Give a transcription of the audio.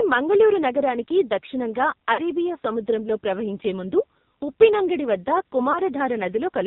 మంగళూరు నగరానికి దక్షిణంగా అరేబియా సముద్రంలో ప్రవహించే ముందు ఉప్పినంగడి వద్ద కుమారధార నదిలో